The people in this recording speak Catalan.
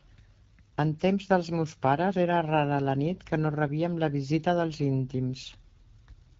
En temps dels meus pares era rara la nit que no rebíem la visita dels íntims.